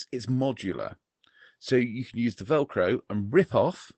it's modular. So you can use the Velcro and rip off